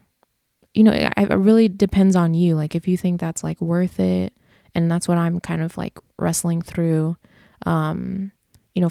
you know, it, it really depends on you. Like if you think that's like worth it and that's what I'm kind of like wrestling through um you know,